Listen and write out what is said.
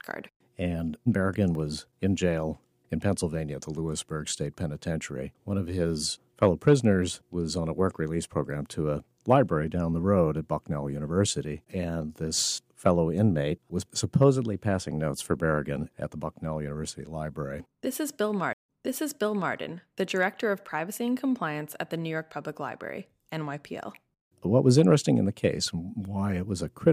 card. And Berrigan was in jail in Pennsylvania at the Lewisburg State Penitentiary. One of his fellow prisoners was on a work release program to a library down the road at Bucknell University, and this fellow inmate was supposedly passing notes for Berrigan at the Bucknell University Library. This is Bill Marden, the Director of Privacy and Compliance at the New York Public Library, NYPL. What was interesting in the case and why it was a